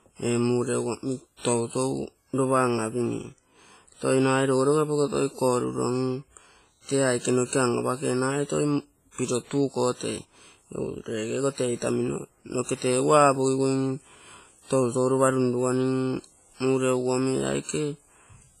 mureugu toutou ropa anapining, toi nagai toi piro tuu kotei. Egu rego ogo tee itamino noke lee egu apogigui toitou repa runrugonim, mureugu omi tee aike